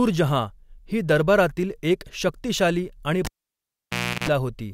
नूरजहाँ ही दरबारातील एक शक्तिशाली आणि होती.